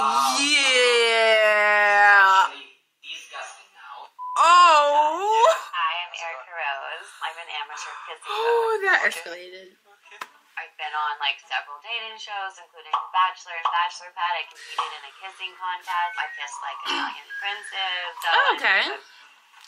wow. Yeah. Disgusting now. Oh. Hi, I'm Erica Rose. I'm an amateur kissing. Oh, that escalated. I've been on like several dating shows, including The Bachelor and Bachelor Pad. I competed in a kissing contest. I kissed like million princes. So oh, okay.